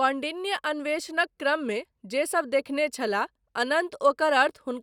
कौंडिन्य अन्वेषणक क्रममे जे सब देखने छलाह अनन्त ओकर अर्थ हुनका